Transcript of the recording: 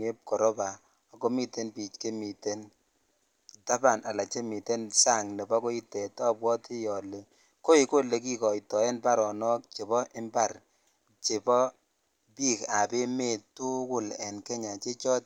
nebo koroba komiten biik chemuten taban anan chemiten sang nebo koitet. Abwoti ale koi ko olekikoitoen mbarenik chebo imbar chebo biikab emet tugul en Kenya che chotet